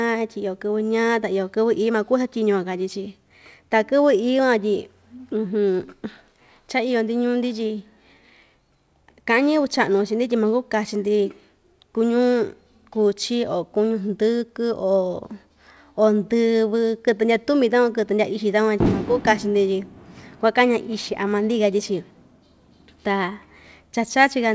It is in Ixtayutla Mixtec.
tyi iyo kɨvɨ ñaa ta iyo kɨvɨ ií maku satyiñu‑yo katyi‑chi ta kɨvɨ ií van tyi cha iyo‑ndi ñuu‑ndi tyi ka'an ñɨvɨ cha'nu chii‑ndi tyi maku kachi‑ndi kuñu kuchi o kuñu hndɨkɨ o o ndɨvɨ kɨtɨ ndya tumi takuan kɨtɨ ndyaa ixi takuan tyi maku kachi‑ndi tyi kuakaña ixi ama‑ndi katyi‑chi ta cha‑chachika‑ndi